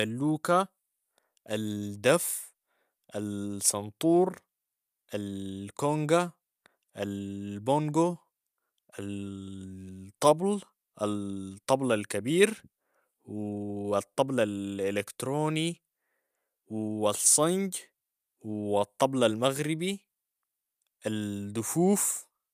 الدلوكة، الدف، الصنطور، ال- كونقا، ال- بونقو، ال- طبل، الطبل الكبير و الطبل الالكتروني و الصنج و الطبل المغربي، الدفوف،